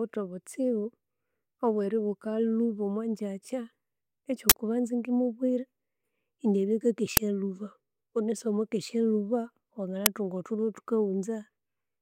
inawithe obutsibu obweribuka lhuba omwongyacha, ekyokubanza iningemubwira indi abye akakesya lhuba ghunasi wamakesya lhuba wanganathunga othulho othukaghunza